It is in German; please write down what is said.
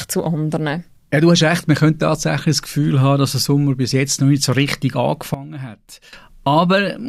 zu anderen? Ja, du hast recht, man könnte tatsächlich das Gefühl haben, dass der Sommer bis jetzt noch nicht so richtig angefangen hat. Aber